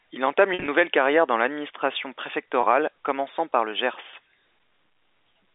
Il entame une nouvelle carrière dans l'administration préfectorale, commençant par le Gers.